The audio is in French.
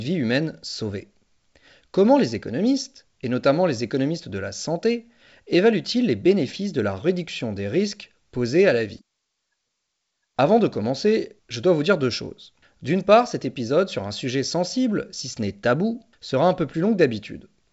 vie humaine sauvée Comment les économistes, et notamment les économistes de la santé, évaluent-ils les bénéfices de la réduction des risques posés à la vie Avant de commencer, je dois vous dire deux choses. D'une part, cet épisode sur un sujet sensible, si ce n'est tabou, sera un peu plus long que d'habitude.